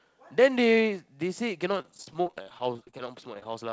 then they they say cannot smoke at house cannot smoke at house